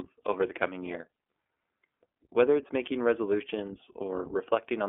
over the coming year. Whether it's making resolutions or reflecting on